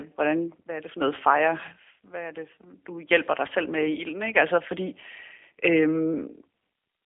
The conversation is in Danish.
hvordan, hvad er det for noget fire, hvad er det, du hjælper dig selv med i ilden, ikke? Altså, fordi øhm,